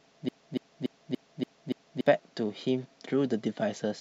fed to him through the devices